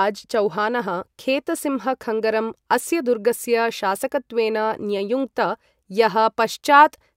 चौहानः खेतसिंहखङ्गरं अस्य दुर्गस्य शासकत्वेन न्ययुङ्क्त, यः पश्चात्